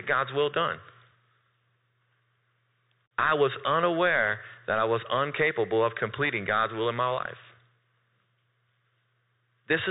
God's will done. I was unaware that I was incapable of completing God's will in my life. This